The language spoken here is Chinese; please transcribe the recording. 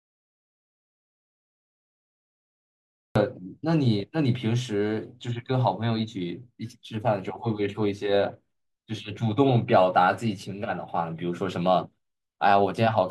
个，那你那你平时就是跟好朋友一起一起吃饭的时候，会不会说一些就是主动表达自己情感的话呢？比如说什么，哎呀，我今天好